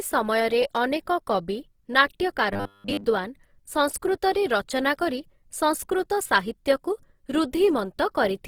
ସମୟରେ ଅନେକ କବି ନାଟ୍ୟକାର ବିଦ୍ୱାନ୍ ସଂସ୍କୃତରେ ରଚନା କରି ସଂସ୍କୃତ ସାହିତ୍ୟକୁ ଋଦ୍ଧିମନ୍ତ କରିଥିଲେ